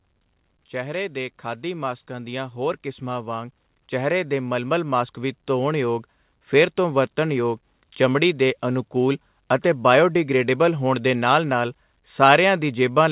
ਚਿਹਰੇ ਦੇ ਖਾਦੀ ਮਾਸਕਾਂ ਦੀਆਂ ਹੋਰ ਕਿਸਮਾਂ ਵਾਂਗ ਚਿਹਰੇ ਦੇ ਮਲਮਲ ਮਾਸਕ ਵੀ ਧੋਣ ਯੋਗ, ਫਿਰ ਤੋਂ ਵਰਤਣ ਯੋਗ, ਚਮੜੀ ਦੇ ਅਨੁਕੂਲਅਤੇ ਬਾਇਓ ਡੀ ਗ੍ਰੇਡੇਬਲ ਹੋਣ ਦੇ ਨਾਲ ਨਾਲ ਸਾਰਿਆਂ ਦੀ ਜੇਬਾਂ